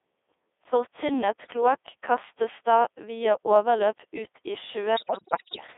Fortynnet kloakk kastes da via overløp ut i sjøer og bekker.